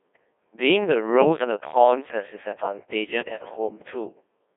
being the rose among the thorns has its advantages at home too